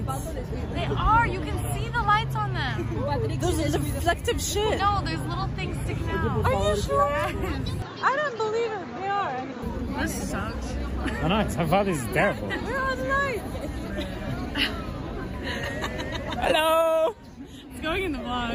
They are. You can see the lights on them. Those are reflective shit. No, there's little things sticking out. Are you sure? I don't believe it. They are. This sucks. I know. Tafad is terrible. We're on lights. Hello! It's going in the vlog.